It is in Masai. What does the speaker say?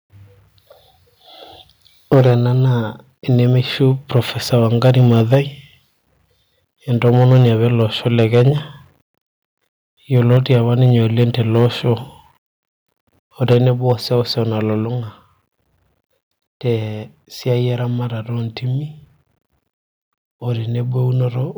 ore ena naa enemeishu professor wangari matha,i entomononi apa olosho lekenya yieloti apa ninye oleng' tolosho ote seuseu nalulung'a tesiai eramatare oontimi , otenebo eunoto